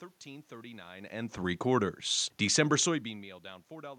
1339 and three quarters. December soybean meal down four dollars